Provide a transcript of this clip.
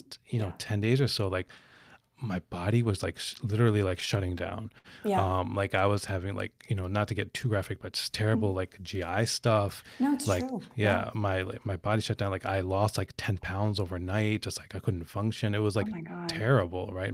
you know, yeah. 10 days or so, like my body was like sh- literally like shutting down. Yeah. Um, like I was having like, you know, not to get too graphic, but just mm-hmm. terrible mm-hmm. like GI stuff. No, it's like, true. Yeah, yeah. My, like, my body shut down. Like I lost like 10 pounds overnight. Just like I couldn't function. It was like oh terrible. Right.